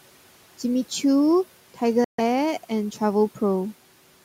Jimmy Choo TigerAir and Travelpro